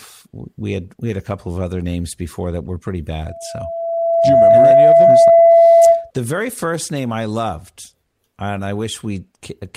of we had we had a couple of other names before that were pretty bad. So, do you yeah. remember any of them? Like, the very first name I loved, and I wish we